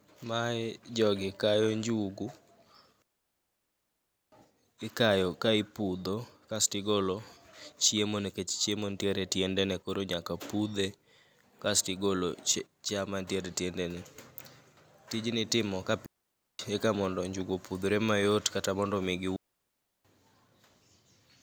Mae jogi kayo njugu, ikayo ka ipudho. Kasti golo chiemo nikech chiemo nitiere e tiendene, koro nyaka pudhe. Kasti golo chiya ma nitiere e tiende ne. Tijni itimo ka eka mondo njugu opudhre mayot kata mondo mi giwuog